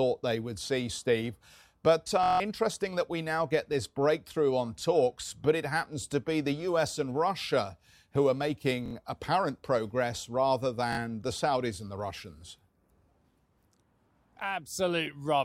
thought they would see, Steve. But um, interesting that we now get this breakthrough on talks, but it happens to be the US and Russia who are making apparent progress rather than the Saudis and the Russians. Absolute